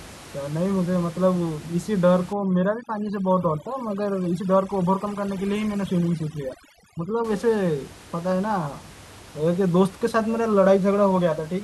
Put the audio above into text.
तो नहीं मुझे मतलब इसी डर को मेरा भी पानी से बहुत डर था मगर इसी डर को ओवरकम करने के लिए ही मैंने स्विमिंग सीख लिया मतलब ऐसे पता है ना एक दोस्त के साथ मेरा लड़ाई झगड़ा हो गया था ठीक